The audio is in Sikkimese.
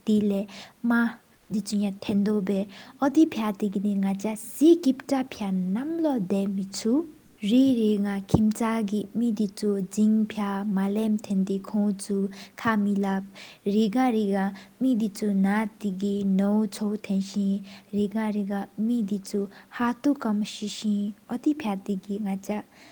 ཏེ་དེ་ལེ་མཀེ་དི་ཆུ་ཡ་ཐེན་དོ་བེ། ཨོ་དེ་ཕྱ་ཐེ་གི་ནག་ཆ་སེ་ཀེབ་ཏ་ཕྱ་ཐེ་གི། ནམ་ལོ་ཡ་དེ་མེ་ཆུ་རེ་རེ་ག་ཀིམ་ཆ། གི་མེ་དི་ཆུ་ཟིང་ཕྱ་མ་ལམ་ཐེན་དི། ཁོའོ་ཆུ་ཁ་མེ་ལབ། རེ་ག་རེ་ག་མེ་དི་ཆུ་ནཽོ་ཆོ་ཐེ་སེ། རེ་ག་གེ་ར་མེ་དི་ཆུ་ཧ་ཐུབ་ཀམ་སི་ཤ། ཨོ་དེ་ཕྱ་ནག་ཆ་ནམ་ལོ་ཡ།